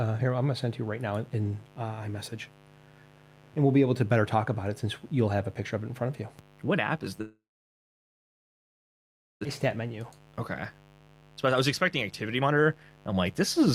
uh, here, I'm gonna send you right now in, in uh, iMessage, and we'll be able to better talk about it since you'll have a picture of it in front of you. What app is this iStat menu. Okay. So I was expecting Activity Monitor. I'm like, this